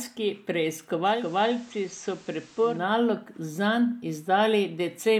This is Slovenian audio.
preiskovalci so priporni nalog zanj izdali decembra.